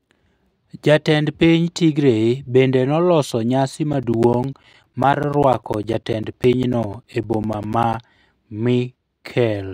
Jatend piny Tigray bende noloso nyasi maduong' mar rwako jatend pinyno e boma ma Mekelle.